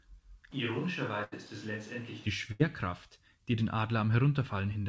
Ironischerweise ist es letztendlich die Schwerkraft, die den Adler am Herunterfallen